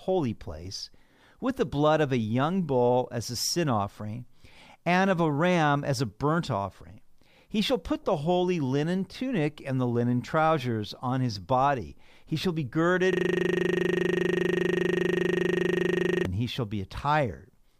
holy place with the blood of a young bull as a sin offering and of a ram as a burnt offering. He shall put the holy linen tunic and the linen trousers on his body. He shall be girded he shall be attired.